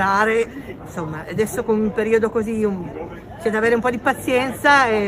comprare, insomma adesso con un periodo così c'è da avere un po' di pazienza, e,